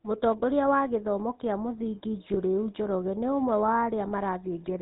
Mũtongoria wa gĩthomo kĩa mũthingi Njuriũ Njoroge nĩ ũmwe wa arĩa marathiĩ ngeretha.